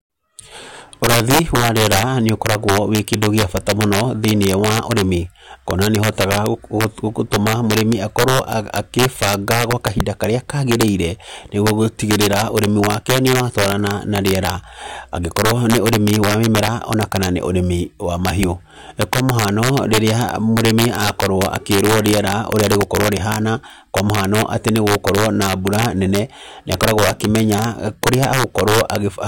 Ũrathi wa rĩera nĩ ũkoragwo wĩ kĩndũ gĩa bata mũno thĩiniĩ wa ũrĩmi, kuona nĩ ũhotaga gũtũma mũrĩmi akorwo akĩĩbanga gwa kahinda karĩa kagĩrĩire, nĩguo gũtigĩrĩra ũrĩmi wake nĩ ũratwarana na rĩera. Angĩkorwo nĩ ũrĩmi wa mĩmera ona kana nĩ ũrĩmi wa mahiũ. Kwa mũhano rĩrĩa mũrĩmi akorwo akĩĩrwo rĩera ũrĩa rĩgũkorwo rĩhana, kwa mũhano atĩ nĩ gũgũkorwo na mbura nene, na ĩkoragwo akĩmenya kũrĩa agũkorwo